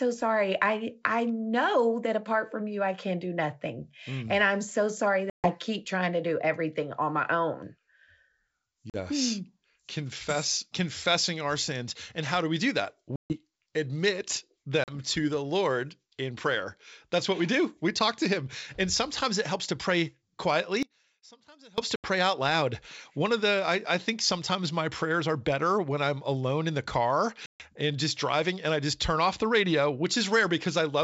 so sorry. I, I know that apart from you, I can do nothing. Mm. And I'm so sorry that keep trying to do everything on my own. Yes. Hmm. Confess, confessing our sins. And how do we do that? We admit them to the Lord in prayer. That's what we do. We talk to him. And sometimes it helps to pray quietly. helps to pray out loud. One of the, I, I, think sometimes my prayers are better when I'm alone in the car and just driving and I just turn off the radio, which is rare because I love